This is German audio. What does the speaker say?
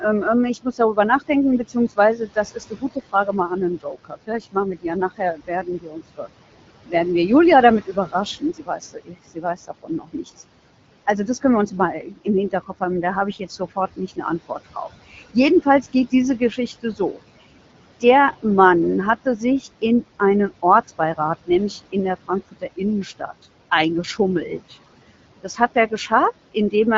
ähm, ähm, ich muss darüber nachdenken, beziehungsweise das ist eine gute Frage mal an den Joker. Vielleicht machen wir die ja nachher, werden wir unsere, werden wir Julia damit überraschen. Sie weiß, sie weiß davon noch nichts. Also das können wir uns mal im Hinterkopf haben, da habe ich jetzt sofort nicht eine Antwort drauf. Jedenfalls geht diese Geschichte so. Der Mann hatte sich in einen Ortsbeirat, nämlich in der Frankfurter Innenstadt, eingeschummelt. Das hat er geschafft, indem